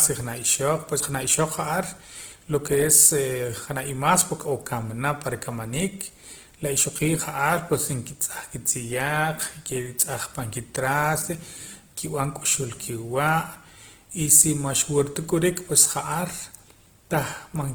si janaj ixoq pues janaj ixoq ja'ar lo ke es janaj imaas porque n'oo kamana pan rikamaniik la ixoqiib' ja'ar pues nkitz'aj kitziyaaq nkitz'aj pan kitraste nkib'an k'uxul kiwa' y si max wura ta kurik pues ja'ar tah man